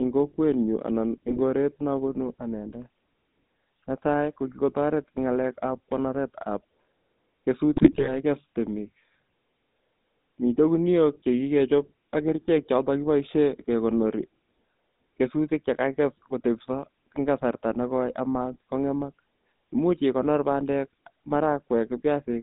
eng kokwet nyuu, anan eng koret neabunu anendet. Netai, ko kikotoret eng ng'alekap konoretap kesutik che kakikes temik. Mitei guniok che kikechop ak kerichek chotok kiboisie kekonori kesutik chekakikes kotepsoo eng kasarta nekoi amatkongemak. Imuch ikonor bandek, marakwek, ak viazik,